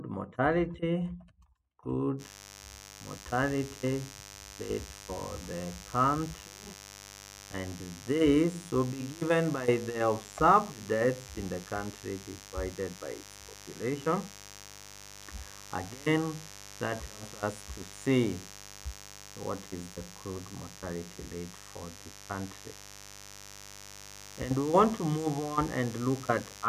mortality, crude mortality rate for the country and this will be given by the observed deaths in the country divided by its population. Again, that helps us to see what is the crude mortality rate for the country. And we want to move on and look at